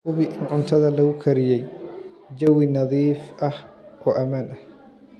Hubi in cuntada lagu kariyey jawi nadiif ah oo ammaan ah.